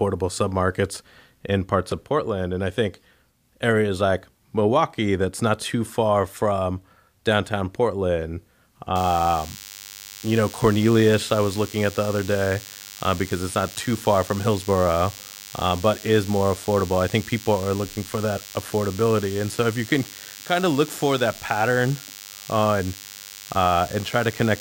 affordable submarkets in parts of Portland, and I think areas like Milwaukie, that's not too far from downtown Portland. Um, you know, Cornelius, I was looking at the other day uh, because it's not too far from Hillsboro, uh, but is more affordable. I think people are looking for that affordability. And so if you can kind of look for that pattern on uh, and try to connect